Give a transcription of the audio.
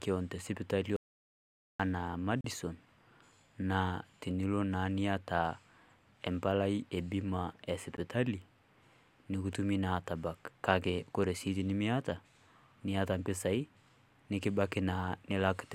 te sipitali anaa Madison, naa tiniloo naa nieta empalai e bima e sipitali nikutumi naa aitabaak na kaki kore sii tinimieta nieta mpesai nikibaaki naa nilaak te